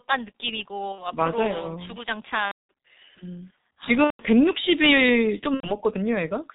딴 느낌이고 앞으로 맞아요. 주구장창 음. 지금 160일 아. 좀 넘었거든요, 애가.